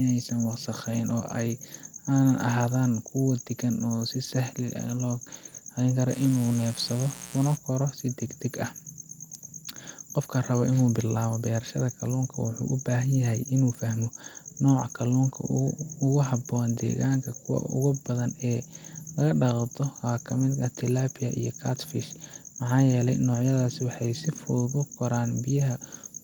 in aysan wasaqeyn oo ay ahaadaan kuwo deggan oo u sahli kara kalluunka inuu neefsado kuna koro si degdeg ah. Qofka raba inuu bilaabo beerashada kalluunka wuxuu u baahan yahay inuu fahmo nooca kalluunka ugu habboon deegaanka, kuwa ugu badan ee la dhaqo waxaa ka mid ah Tilapia iyo Catfish maxaa yeelay noocyadaas waxay si fudud ugu koraan biyaha